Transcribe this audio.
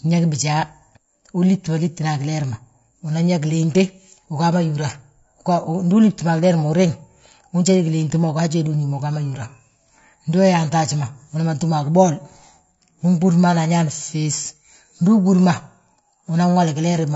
Ñégim bijaa, unlíbtima líbtini a gileer ma, unan yaa giliinti uga ma yúra, ndu ulítima a gileer ma uriŋ, unjédi giliiŋti ma uga haji wédu uñúu ma ugaa ma yúra. Ndu uyaanta haji ma umanan túm a gibool, unɓúr ma hana añaan fis, ndu uɓúrma, unan wali gileerin